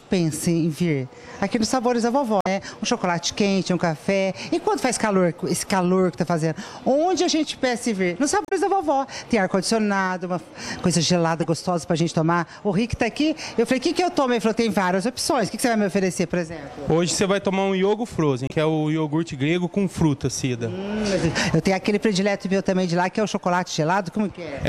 pensa em vir? Aqui nos sabores da vovó, né? Um chocolate quente, um café. Enquanto faz calor, esse calor que tá fazendo, onde a gente pensa em vir? Nos sabores da vovó. Tem ar-condicionado, uma coisa gelada, gostosa pra gente tomar. O Rick tá aqui, eu falei, o que, que eu tomo? Ele falou, tem várias opções. O que, que você vai me oferecer, por exemplo? Hoje você vai tomar um yogo frozen, que é o iogurte grego com fruta, Cida. Hum, eu tenho aquele predileto meu também de lá, que é o chocolate gelado, como que é? É